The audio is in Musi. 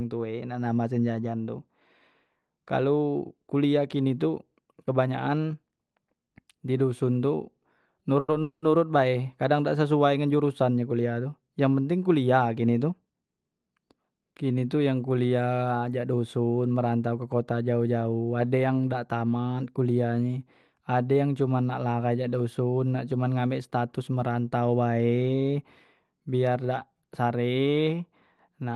tue nak nambah sen jajan tu, kalu kuliah kini tu kebanyakan di doson tu nurut nurut bae kadang dak sesuai ngan jurusan nye kuliah tu yang penting kuliah kini tu, kini tu yang kuliah aja doson ngerantau ke kota jaoh jaoh ade yang dak tamat kuliah nye ade yang cuma nak lahai doson nak cuman ambek status ngerantau bae biar dak sareh